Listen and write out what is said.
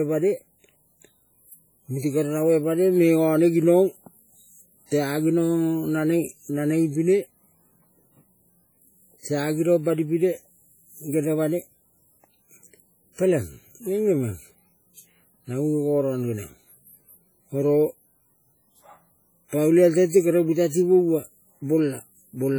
ipane, mute kere namo ipano me ngane ginong tea ginong naneng, naneng ipino tea genong banipine genemane peleng nge nge meng na munge ngo ron geniong, oro pa olial tente kere muta ti mouva bola. Bola